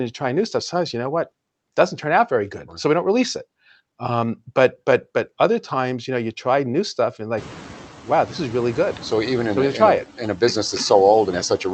you try new stuff, sometimes you know what it doesn't turn out very good, so we don't release it. Um, but but but other times, you know, you try new stuff and like. Wow, this is really good. So even in, so a, in, a, in a business that's so old and has such a